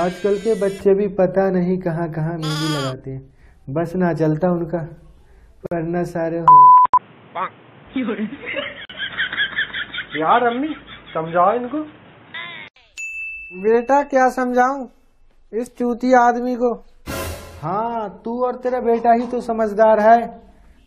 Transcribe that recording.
आजकल के बच्चे भी पता नहीं कहाँ कहाँ मेहंदी लगाते हैं बस ना चलता उनका पर ना सारे हो यार अम्मी समझाओ इनको बेटा क्या समझाऊं इस चूती आदमी को हाँ तू और तेरा बेटा ही तो समझदार है